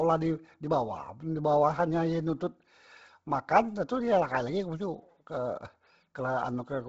ola dibawah men di bawah ha ye nontot makan, da tu ye lahai lagi ke pocok ke anu